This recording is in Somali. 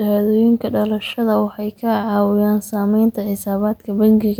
Shahaadooyinka dhalashada waxay ka caawiyaan samaynta xisaabaadka bangiga.